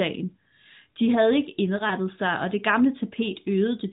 dagen. De havde ikke indrettet sig, og det gamle tapet øgede det